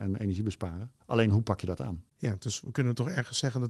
en energiebesparen. Alleen hoe pak je dat aan? Ja, dus we kunnen toch ergens zeggen dat